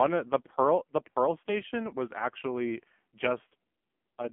the pearl the pearl station was actually just a